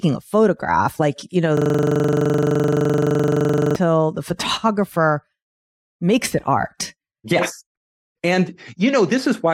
a photograph. Like, you know, until the photographer makes it art. Yes. And, you know, this is why